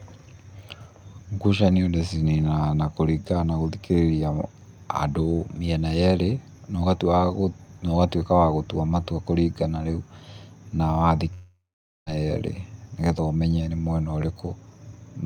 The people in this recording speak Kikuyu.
Ngucanio ndĩcininaga na kũringana na gũthikĩrĩria andũ mĩena yerĩ, na ũgatua na ũgatuĩka wa gũtua matua kũringana rĩu, na wathikĩrĩria yerĩ, nĩgetha ũmenye nĩ mwena ũrĩkũ, na